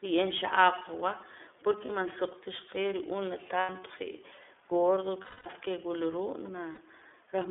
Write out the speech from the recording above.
nriye'eem xa'aaw awah porque man soq ta xqee' ru'uum la tanto je' gordo grasa ke wula ruu' na rah